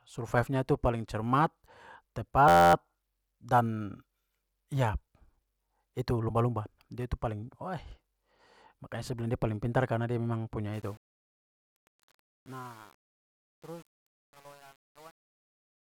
Survivenya itu paling cemat, tepat, dan ya itu lumba-lumba. Dia itu paling wih makanya sa bilang dia paling pintar karena dia memang punya itu. Nah, trus kalau yang hewan yang menurut pengalaman saya